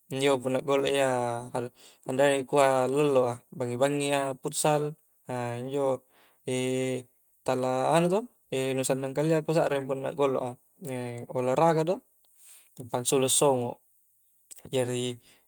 injo punna golok iya andana ja angkua allo-alloa bangngi-bangi a futsal, a injo tala anu to nu sannang kalia a kusakrik punna golok a olahraga toh, pansuluk songo, jari